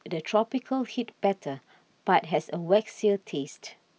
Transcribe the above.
the tropical heat better but has a waxier taste